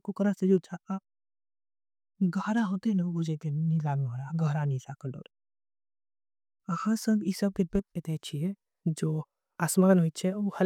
ओकरा के देख के आसमान के याद